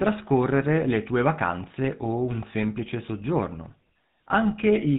trascorrere le tue vacanze o un semplice soggiorno. Anche i